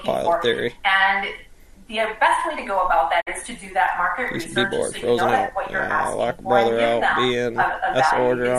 for. Theory. And the best way to go about that is to do that market research so you know what you're lock for brother out, be in S order